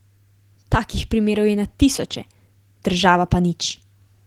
Takih primerov je na tisoče, država pa nič.